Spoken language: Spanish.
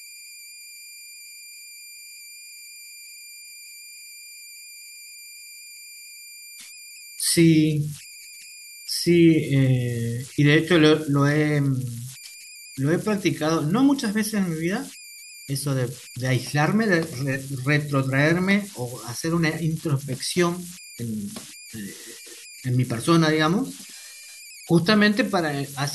Sí, sí, eh, y de hecho lo, lo he, mm, lo he practicado, no muchas veces en mi vida, Eso de, de aislarme, de re- retrotraerme o hacer una introspección en, eh, en mi persona, digamos, justamente para, ha